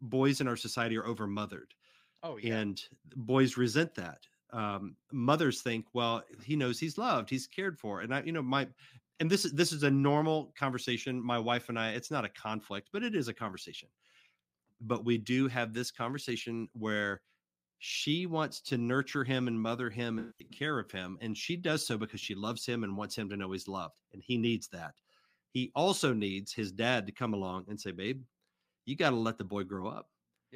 boys in our society are over mothered. Oh yeah, and boys resent that. Um, mothers think, well, he knows he's loved, he's cared for, and I, you know, my and this is this is a normal conversation my wife and i it's not a conflict but it is a conversation but we do have this conversation where she wants to nurture him and mother him care of him and she does so because she loves him and wants him to know he's loved and he needs that he also needs his dad to come along and say babe you got to let the boy grow up